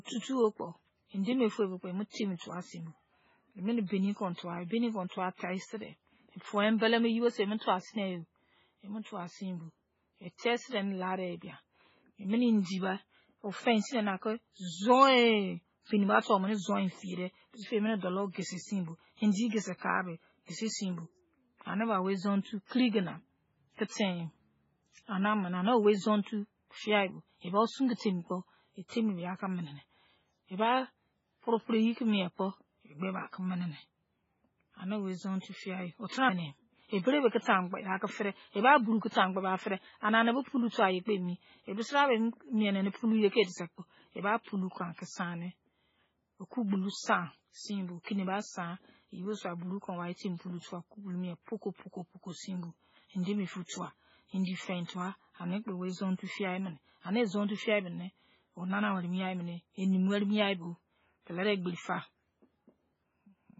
Otutu wei bo kpo endemefun kpoboenw tuwa teimi sinebei emine beni kon tuwa evening kon tuwa seinebei testidei tuwa embele mo yi bosei mo tuwa sinbo emine, etesti nei laimi yeba emine indi bo kon tuasinbo ofein sein emini kon aki beni tuwa bo zoin fiyedei emine indi kon kisin sin bo, indi kon kisin kai kisin sin bo aneba wei izon-otu kirigina kon tiemi anemene anewe izona otun figai bo eba osun kon mini doumise eba teimo be eminide bai puru puru eyi kon minekpo eba mie bo eminidei anewe izon-otu fiyai oh eba beribe kon taimo kpo yei ki fidei eba buru ki taimo kpo yei ki fidei anibo pulu tuwaye kon ediseikpo yo miebo yai kon fidei kon ediseikpo yo miebo yai kon fidei kon gbulu ansan sinbo, okine ba san yeibo sin pulu kon tuwa mie opuko opuko sein bo edemefu tuwa, indi tuwa beni tuwa anikpo wei izon otun otun fiyai mimine onana werimiyaimi enumuwenic yaibo pelele egberifa.